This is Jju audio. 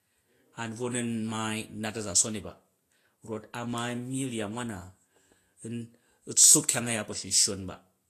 a bvo nun maai u̱ nat azanson ni ba rot a maai u̱ myyi ryya wan na n, u̱ towup kyang a̱ya ba̱shunshon ba,